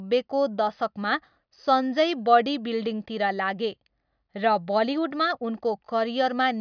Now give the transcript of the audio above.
नब्बेको दशकमा सञ्जय बडी बिल्डिङतिर लागे र बलिउडमा उनको करियरमा